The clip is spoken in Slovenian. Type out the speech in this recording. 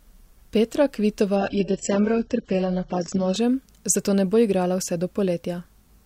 Petra Kvitova je decembra utrpela napad z nožem, zato ne bo igrala vse do poletja.